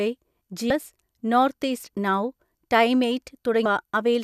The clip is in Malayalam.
G Plus, North East Now, Time Eight തുടങ്ങിയവ അവയിൽ